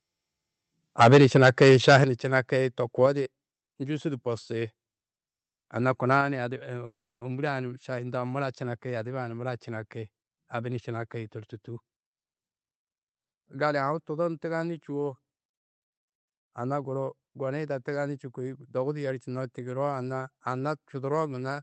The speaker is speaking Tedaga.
Abi ni činaki šahi ni činaki to koo di njûsu di bosi. Anna kuna-ã ni ômure-ã ni šahi hundã mura činaki, adiba-ã ni mura činaki, abi ni činaki to tûrtu. Gali aũ tudo nû tuganî čûwo anna guru goni yida tugani čî kôi dogu du yerčino tigiroo anna, anna čuduroo gunna